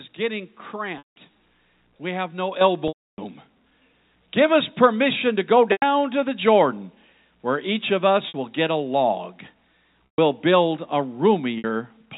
getting cramped we have no elbow room. Give us permission to go down to the Jordan where each of us will get a log. We'll build a roomier